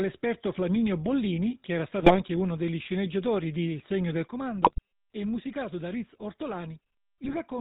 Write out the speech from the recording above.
dall'esperto Flaminio Bollini, che era stato anche uno degli sceneggiatori di Il segno del comando, e musicato da Riz Ortolani, il racconto